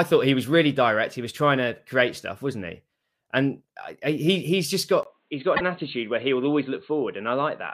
thought he was really direct. He was trying to create stuff, wasn't he? And he he's just got he's got an attitude where he will always look forward, and I like that.